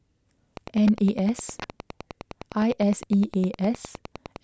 N E S I S E A S